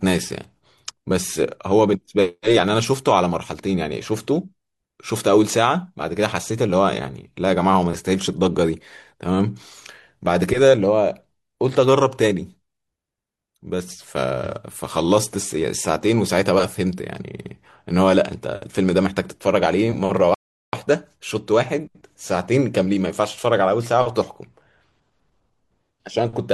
ناس يعني بس هو بالنسبه لي يعني انا شفته على مرحلتين يعني شفته شفت اول ساعه بعد كده حسيت اللي هو يعني لا يا جماعه هو ما يستاهلش الضجه دي تمام بعد كده اللي هو قلت اجرب تاني بس ف... فخلصت الس- يعني الساعتين وساعتها بقى فهمت يعني ان هو لا انت الفيلم ده محتاج تتفرج عليه مره واحده شوط واحد ساعتين كاملين ما ينفعش تتفرج على اول ساعه وتحكم عشان كنت